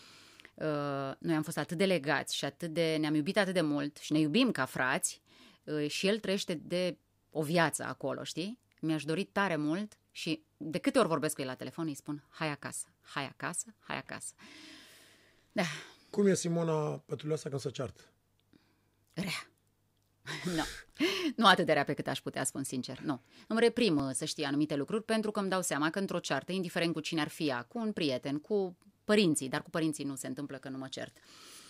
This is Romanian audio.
Uh, noi am fost atât de legați și atât de, ne-am iubit atât de mult și ne iubim ca frați uh, și el trăiește de o viață acolo, știi? Mi-aș dori tare mult și de câte ori vorbesc cu el la telefon îi spun hai acasă, hai acasă, hai acasă. Da. Cum e Simona Pătuleasa când se ceartă? Rea. nu. Nu atât de rea pe cât aș putea spun sincer, nu. Îmi reprim uh, să știi anumite lucruri pentru că îmi dau seama că într-o ceartă, indiferent cu cine ar fi ea, cu un prieten, cu părinții, dar cu părinții nu se întâmplă că nu mă cert.